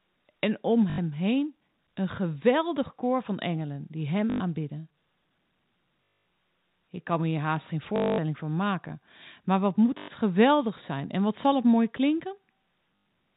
En om hem heen een geweldig koor van engelen die hem aanbidden. Ik kan me hier haast geen voorstelling van maken, maar wat moet het geweldig zijn en wat zal het mooi klinken?